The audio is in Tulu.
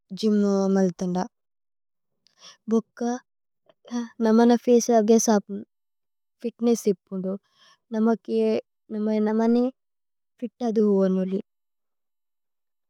ഗ്യ്മ് മല്തന്ദ ഭുക്ക നമന ഫചേ അപുന്ദു ഫിത്നേസ്സ്। ഇപ്പുന്ദു നമ കിഏ നമ നമനേ ഫിത് അദു ഓനോലി।